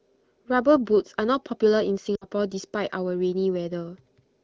rubber boots are not popular in Singapore despite our rainy weather